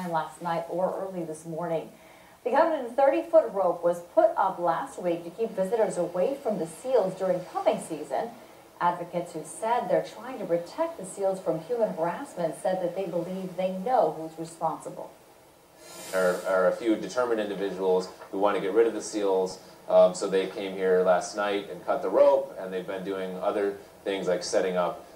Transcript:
last night or early this morning. The 130-foot rope was put up last week to keep visitors away from the seals during pupping season. Advocates who said they're trying to protect the seals from human harassment said that they believe they know who's responsible are, are a few determined individuals who want to get rid of the seals. Um, so they came here last night and cut the rope, and they've been doing other things like setting up